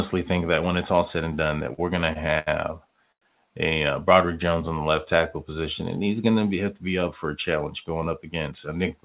honestly think that when it's all said and done, that we're gonna have a uh, Broderick Jones on the left tackle position, and he's gonna be, have to be up for a challenge going up against uh, Nick